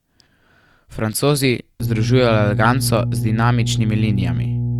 Francozi združujejo eleganco z dinamičnimi linijami ...